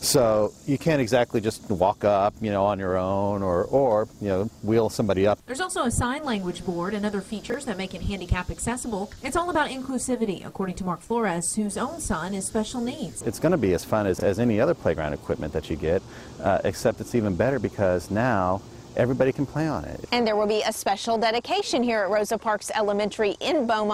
So you can't exactly just walk up, you know, on your own or, or, you know, wheel somebody up. There's also a sign language board and other features that make it handicap accessible. It's all about inclusivity, according to Mark Flores, whose own son is special needs. It's going to be as fun as, as any other playground equipment that you get, uh, except it's even better because now everybody can play on it. And there will be a special dedication here at Rosa Parks Elementary in Beaumont.